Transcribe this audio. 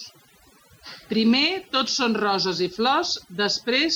Primer tot són roses i flors, després